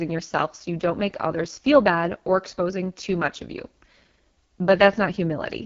yourself so you don't make others feel bad or exposing too much of you. But that's not humility.